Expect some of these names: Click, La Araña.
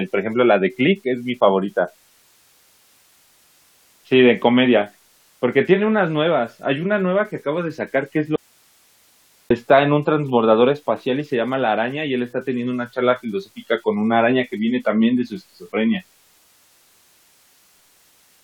él. Por ejemplo, la de Click es mi favorita. Sí, de comedia. Porque tiene unas nuevas. Hay una nueva que acabo de sacar que es está en un transbordador espacial y se llama La Araña, y él está teniendo una charla filosófica con una araña que viene también de su esquizofrenia.